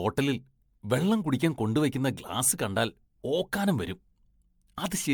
ഹോട്ടലില്‍ വെള്ളം കുടിക്കാന്‍ കൊണ്ടുവെയ്ക്കുന്ന ഗ്ലാസ് കണ്ടാല്‍ ഓക്കാനും വരും, അത്